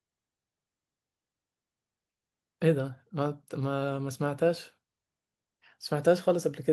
ايه ده ما ما ما سمعتهاش سمعتهاش خالص قبل كده